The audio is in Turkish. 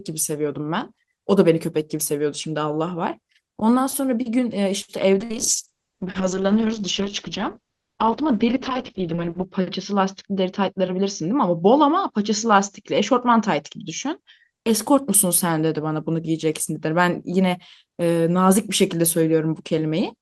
gibi seviyordum ben. O da beni köpek gibi seviyordu şimdi Allah var. Ondan sonra bir gün e, işte evdeyiz. Hazırlanıyoruz dışarı çıkacağım. Altıma deri tayt giydim hani bu paçası lastikli deri taytları bilirsin değil mi? Ama bol ama paçası lastikli eşortman tayt gibi düşün. Eskort musun sen dedi bana bunu giyeceksin dedi. Ben yine e, nazik bir şekilde söylüyorum bu kelimeyi.